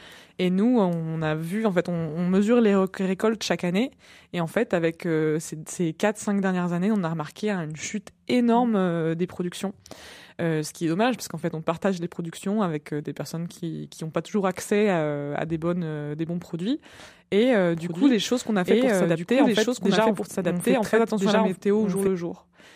Et nous on a vu en fait on, mesure les récoltes chaque année et en fait avec ces, ces 4-5 dernières années on a remarqué hein, une chute énorme euh, des productions. Euh, ce qui est dommage parce qu'en fait on partage les productions avec euh, des personnes qui n'ont pas toujours accès à, des bonnes des bons produits et du coup les choses qu'on a fait pour s'adapter en fait déjà on, fait très attention à la météo au jour le jour